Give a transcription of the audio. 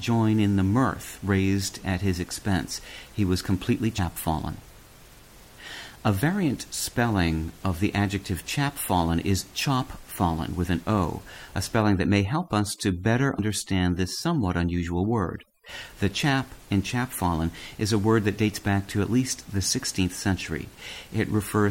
join in the mirth raised at his expense. He was completely chapfallen. A variant spelling of the adjective chapfallen is chopfallen with an O, a spelling that may help us to better understand this somewhat unusual word. The chap in chapfallen is a word that dates back to at least the 16th century. It refers